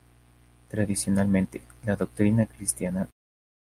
Tradicionalmente, la doctrina cristiana ha